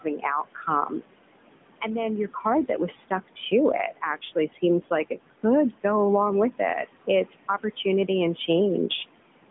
loving outcome. And then your card that was stuck to it actually seems like it could go along with it. It's opportunity and change.